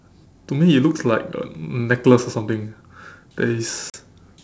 to me it looks like a necklace or something that is